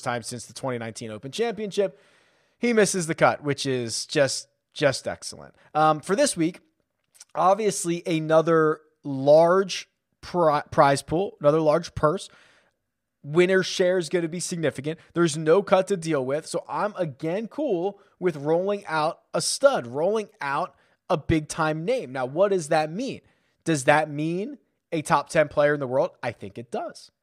time since the 2019 Open Championship, he misses the cut, which is just just excellent. Um, for this week, obviously another large pri- prize pool, another large purse. Winner share is going to be significant. There's no cut to deal with, so I'm again cool with rolling out a stud, rolling out a big time name. Now, what does that mean? Does that mean a top 10 player in the world? I think it does.